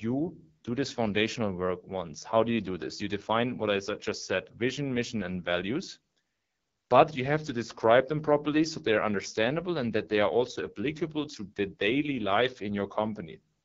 you do this foundational work once. How do you do this? You define what I just said vision, mission, and values, but you have to describe them properly so they're understandable and that they are also applicable to the daily life in your company.